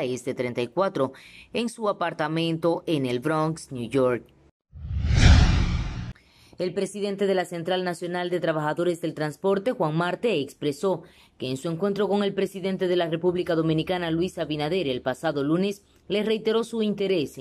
Báez, de 34, en su apartamento en el Bronx, New York. El presidente de la Central Nacional de Trabajadores del Transporte, Juan Marte, expresó que en su encuentro con el presidente de la República Dominicana, Luis Abinader, el pasado lunes, le reiteró su interés